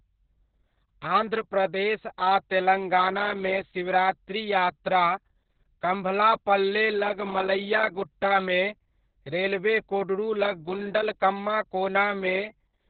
आंध्र प्रदेश आ तेलङ्गाना मे शिवरात्रि यात्रा, कम्भलापल्ले लग मल्लैया गुट्टामे, रेलवे कोडूरू लग गुण्डलकम्मा कोनामे,